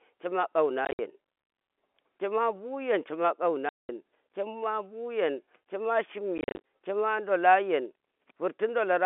chema kauna yeng, chema mbu yeng chema kauna yean, chema mbu yeng, chema shiim yeng, chema ndola yeng virti ndolaranje